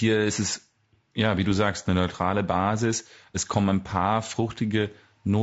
hier ist es, ja, wie du sagst, eine neutrale Basis. Es kommen ein paar fruchtige